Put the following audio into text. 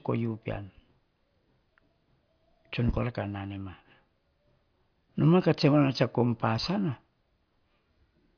ou pean, tsun kora kah nanema noma kah tsoe tso kom pasina.